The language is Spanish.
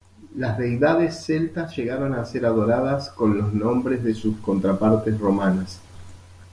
Las deidades celtas llegaron a ser adoradas con los nombres de sus contrapartes romanas.